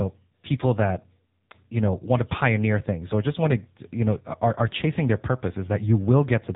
know people that you know want to pioneer things or just want to you know are, are chasing their purpose is that you will get to